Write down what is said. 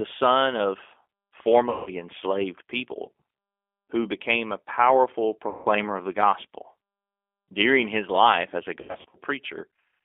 the son of formerly enslaved people who became a powerful proclaimer of the gospel. During his life as a gospel preacher,